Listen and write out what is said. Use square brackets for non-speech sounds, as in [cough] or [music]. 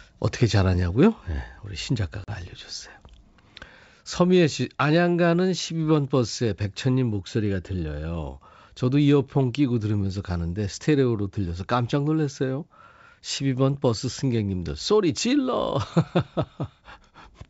어떻게 잘하냐고요? 예, 우리 신작가가 알려줬어요. 서미애 씨, 안양 가는 12번 버스에 백천님 목소리가 들려요. 저도 이어폰 끼고 들으면서 가는데 스테레오로 들려서 깜짝 놀랐어요. 12번 버스 승객님들 소리 질러. [laughs]